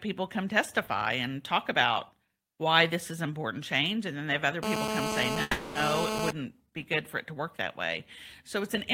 people come testify and talk about why this is important change and then they have other people come say no it wouldn't be good for it to work that way so it's an